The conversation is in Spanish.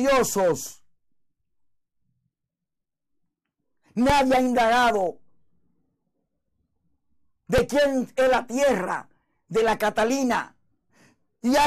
cuantiosos. Nadie ha indagado de quién es la tierra, de la Catalina. Y